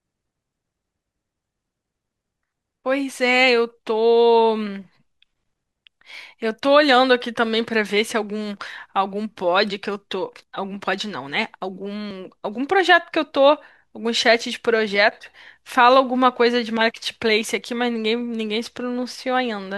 Pois é, eu tô. Eu tô olhando aqui também pra ver se algum algum pod que eu tô, algum pod não, né? Algum algum projeto que eu tô, algum chat de projeto fala alguma coisa de marketplace aqui, mas ninguém ninguém se pronunciou ainda.